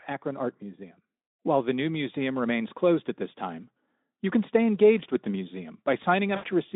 Akron Art Museum. While the new museum remains closed at this time, you can stay engaged with the museum by signing up to receive